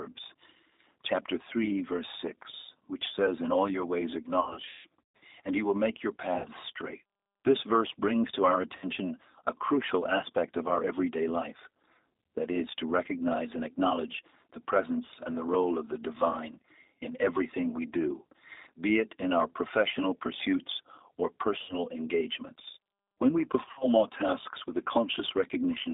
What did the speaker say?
chapter 3, verse 6, which says, In all your ways acknowledge him, and he will make your paths straight. This verse brings to our attention a crucial aspect of our everyday life that is, to recognize and acknowledge the presence and the role of the divine in everything we do, be it in our professional pursuits or personal engagements. When we perform our tasks with a conscious recognition